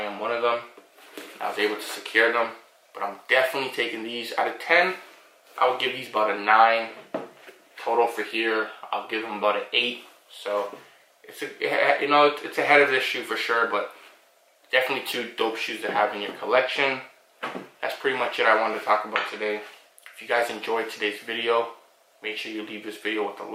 am one of them. I was able to secure them, but I'm definitely taking these. Out of 10, I would give these about a 9. Total for here, I'll give them about an 8. So, it's a, you know, it's ahead of this shoe for sure, but definitely two dope shoes to have in your collection. That's pretty much it I wanted to talk about today. If you guys enjoyed today's video, Make sure you leave this video with a